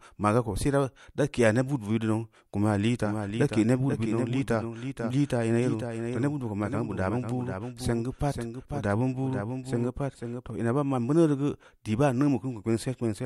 ma’ga ko see bid da ke’a neb bud be bid deu nen kun ya lii tau, da ke’ neb buud be bid nau lii tau, lii fa ina yerou, too neb buud be ko ma’i kan geu bu daa bin buru seng geu pad. Bu daa bin bunu seng geu pad, too ina ban ma’n buneu reu geu, elii baa neu bu kin geu kpengsel kpengsel,